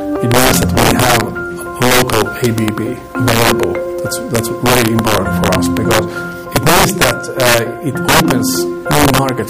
it means that we have local ABB available. That's, that's very important for us because it means that uh, it opens new market